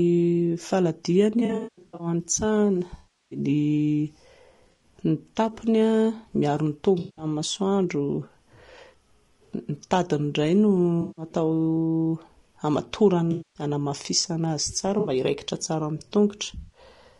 faladiany natao hanitsahana, ny tampony miaro ny tongotra amin'ny masoandro, ny tadiny indray no natao hamatorana hanamafisana azy tsara mba hiraikitra tsara amin'ny tongotra